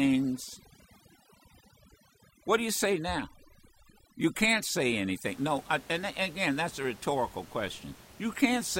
things. What do you say now? You can't say anything. No, I, and again, that's a rhetorical question. You can't say